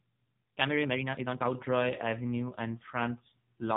Cammeray Marina is on Cowdroy Avenue and fronts